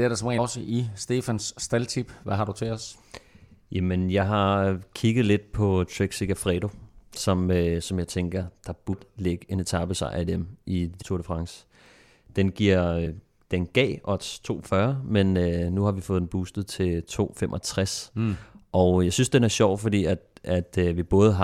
er der som regel også i Stefans staldtip. Hvad har du til os? Jamen, jeg har kigget lidt på Trek Sigafredo, som, øh, som jeg tænker, der burde ligge en sejr af dem i Tour de France. Den, giver, øh, den gav odds 2,40, men øh, nu har vi fået den boostet til 2,65. Mm. Og jeg synes, den er sjov, fordi at, at øh, vi både